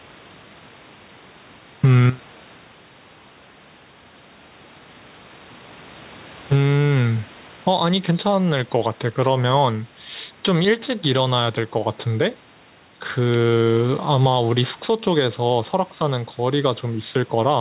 음, 음. 어, 아니, 괜찮을 것 같아. 그러면 좀 일찍 일어나야 될 것 같은데? 그, 아마 우리 숙소 쪽에서 설악산은 거리가 좀 있을 거라,